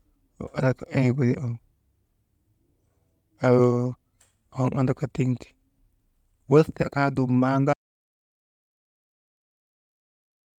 «Hesitation» wasa kaa dum maa ŋalaa